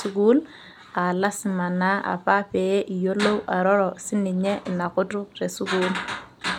sukuul, lasima naa apa pee iyiolou airoro ina kutuk te sukuul.